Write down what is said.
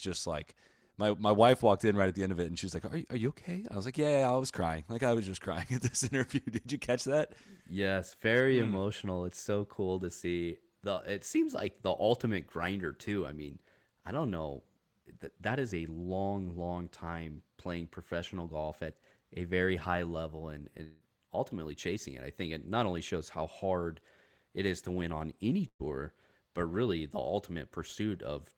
just like my my wife walked in right at the end of it, and she was like, "Are you are you okay?" I was like, "Yeah, yeah I was crying. Like I was just crying at this interview. Did you catch that?" Yes, very mm. emotional. It's so cool to see. The it seems like the ultimate grinder too. I mean, I don't know. That that is a long, long time playing professional golf at a very high level, and and ultimately chasing it. I think it not only shows how hard it is to win on any tour, but really the ultimate pursuit of